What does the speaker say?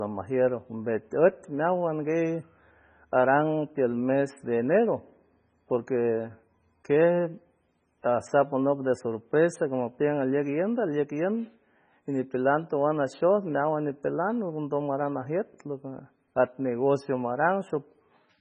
lamajiür ombet üet meáwan gey arang tiül mes de enero porque quiej asap manop nde sorpresa nga mapiüng aliüc iünd aliüc iünd y nipilan tawan axoj meáwan nipilan ngondom marang ajiüt lat negocio marang oxojlüc